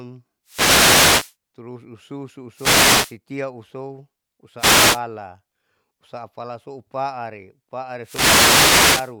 terus lusususo alati tia usou usaapala usapalasoupaati pariso ulahauekarun